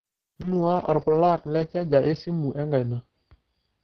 inua orpulag lenchaja esimu enkaina